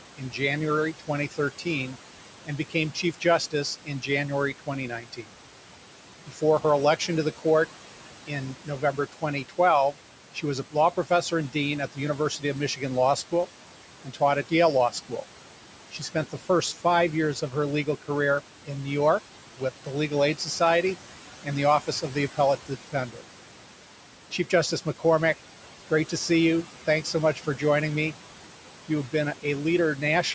in January 2013 and became Chief Justice in January 2019. Before her election to the court in November 2012, she was a law professor and dean at the University of Michigan Law School and taught at Yale Law School. She spent the first five years of her legal career in New York with the Legal Aid Society and the Office of the Appellate Defender. Chief Justice McCormick, great to see you. Thanks so much for joining me. You have been a leader nationally